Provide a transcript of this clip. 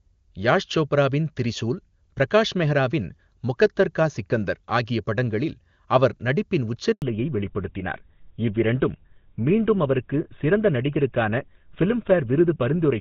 யாஷ் சோப்ராவின் திரிசூல், பிரகாஷ் மெஹ்ராவின் முகத்தர் கா சிக்கந்தர் ஆகிய படங்களில் அவர் நடிப்பின் உச்சநிலையை வெளிப்படுத்தினார், இவ்விரண்டும் மீண்டும் அவருக்கு சிறந்த நடிகருக்கான ஃபிலிம்ஃபேர் விருது பரிந்துரைகளை